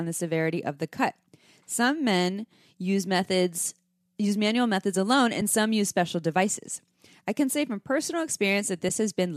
on the severity of the cut. Some men use methods use manual methods alone, and some use special devices. I can say from personal experience that this has been